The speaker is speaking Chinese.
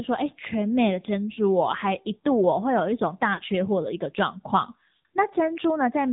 说，哎，全美的珍珠哦，还一度哦会有一种大缺货的一个状况。那珍珠呢，在